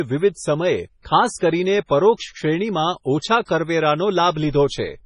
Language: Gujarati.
વિવિધ સમયે, ખાસ કરીને પરોક્ષ શ્રેણીમાં ઓછા કરવેરાનો લાભ લીધો છે.